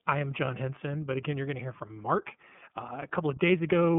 I am John Henson, but again, you're going to hear from Marc. Uh, a couple of days ago,